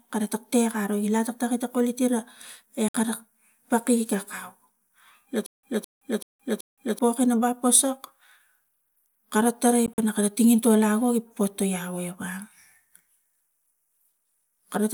tektek aro gila tektek ara ta kulitira e kara ka pik akau lo pok ina bap posok kara tarai pana ka tangintol avo i potai awe bang, kara